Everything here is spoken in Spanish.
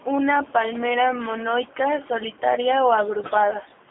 una palmera monoica, solitaria o agrupada.